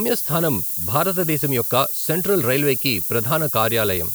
గమ్యస్థానం భారతదేశం యొక్క సెంట్రల్ రైల్వేకి ప్రధాన కార్యాలయం.